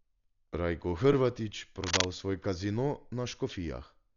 Rajko Hrvatič prodal svoj kazino na Škofijah.